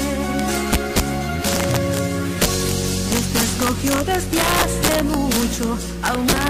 Yo desde hace mucho, aún